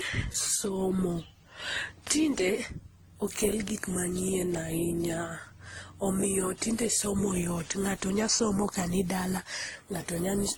somo, tinde okel gik manyien ahinya omiyo tinde somo yot, ng'ato nya somo kanidala, ng'ato nya